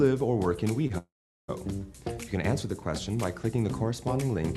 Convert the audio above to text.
live or work in WeHo? You can answer the question by clicking the corresponding link